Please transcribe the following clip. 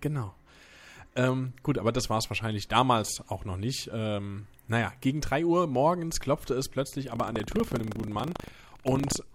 genau. Ähm, gut, aber das war es wahrscheinlich damals auch noch nicht. Ähm, naja, gegen 3 Uhr morgens klopfte es plötzlich aber an der Tür für einen guten Mann und